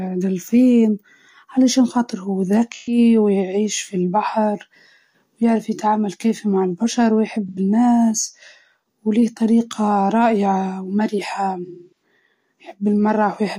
دولفين عشان هو ذكي ذكي، و يعيش في البحر، و يتفاعل مع الناس بطريقة سمحة، لو كنت حوت هنكون